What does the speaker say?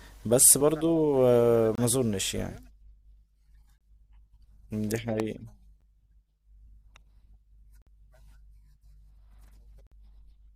بس برضو آه، ما اظنش يعني دي حقيقة